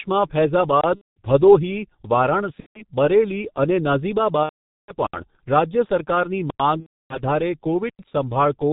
ફૈઝાબાદ, ભડોહી, વારાણસી, બરેલી અને નાઝિબાબાદ પણ રાજ્ય સરકારની માંગના આધારે કોવિડ સંભાળ